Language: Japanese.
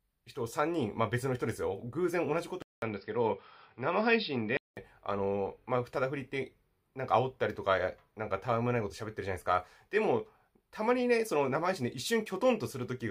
人3人、まあ別の人ですよ。偶然同じこと言ったんですけど、生配信で、あの、まあ、ただ振りって、なんか煽ったりとか、なんかたわむないこと喋ってるじゃないですか。でも、たまにね、その生配信で一瞬きょとんとする時